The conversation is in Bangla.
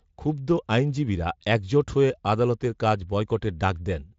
ক্ষুব্ধ আইনজীবীরা একজোট হয়ে আদালতের কাজ বয়কটের ডাক দেন